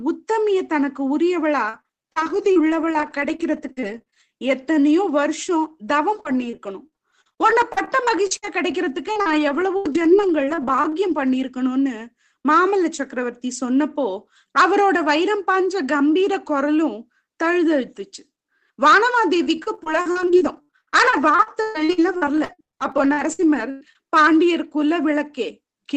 உத்தமிய தனக்கு உரியவளா தகுதி உள்ளவளா கிடைக்கிறதுக்கு எத்தனையோ வருஷம் தவம் பண்ணியிருக்கணும் உன்னை பட்ட மகிழ்ச்சியா கிடைக்கிறதுக்கு நான் எவ்வளவோ ஜென்மங்கள்ல பாக்கியம் பண்ணியிருக்கணும்னு மாமல்ல சக்கரவர்த்தி சொன்னப்போ அவரோட வைரம் பாஞ்ச கம்பீர குரலும் தழுதழுத்துச்சு வானமாதேவிக்கு புலகாங்கிதம் ஆனா வார்த்தை வெளியில வரல அப்போ நரசிம்மர் பாண்டியர் குல விளக்கே